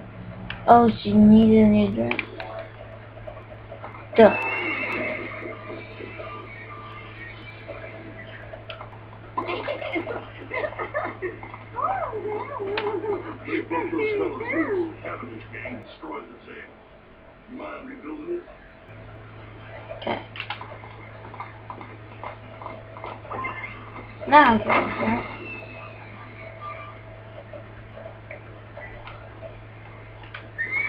Oh, she needs a new dress. Duh. Okay. Now,